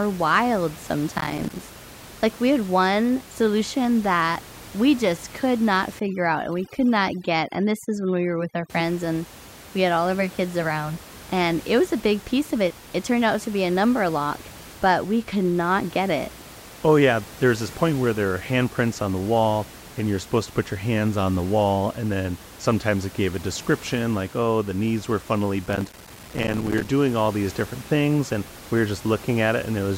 wild sometimes. Like we had one solution that we just could not figure out and we could not get. And this is when we were with our friends and we had all of our kids around. And it was a big piece of it. It turned out to be a number lock, but we could not get it. Oh, yeah there's this point where there are handprints on the wall and you're supposed to put your hands on the wall. And then sometimes it gave a description like, oh, the knees were funnily bent. And we were doing all these different things and we were just looking at it and it was